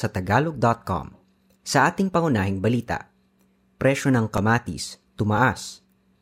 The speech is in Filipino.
sa Tagalog.com. Sa ating pangunahing balita, presyo ng kamatis tumaas.